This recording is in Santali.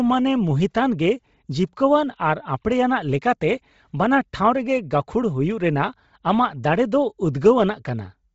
ᱢᱚᱱᱮ ᱢᱩᱦᱤᱛᱟᱱ ᱜᱮ ᱾ ᱡᱤᱯᱠᱟᱹᱣᱟᱱ ᱟᱨ ᱟᱯᱲᱮᱭᱟᱱᱟᱜ ᱞᱮᱠᱟᱛᱮ ᱵᱟᱱᱟᱨ ᱴᱷᱟᱶ ᱨᱮᱜᱮ ᱜᱟᱹᱠᱷᱩᱲ ᱦᱩᱭᱩᱜ ᱨᱮᱱᱟᱜ ᱟᱢᱟᱜ ᱫᱟᱲᱮ ᱫᱚ ᱩᱫᱜᱟᱹᱣ ᱟᱱᱟᱜ ᱠᱟᱱᱟ ᱾